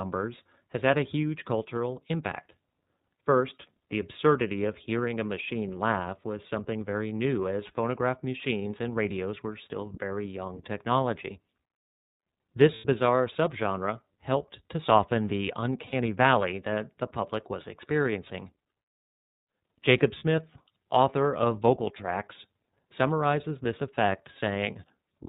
numbers has had a huge cultural impact. First, the absurdity of hearing a machine laugh was something very new, as phonograph machines and radios were still very young technology. This bizarre subgenre helped to soften the uncanny valley that the public was experiencing. Jacob Smith, author of Vocal Tracks, summarizes this effect saying,